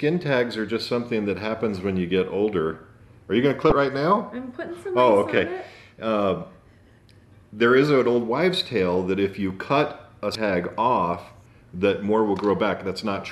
skin tags are just something that happens when you get older. Are you gonna clip right now? I'm putting some. Oh, okay. Uh, there is an old wives' tale that if you cut a tag off, that more will grow back. That's not